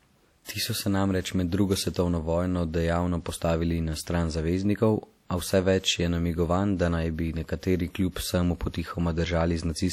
Ti so se namreč med drugo svetovno vojno dejavno postavili na stran zaveznikov, a vse več je namigovanj, da naj bi nekateri kljub vsemu potihoma držali z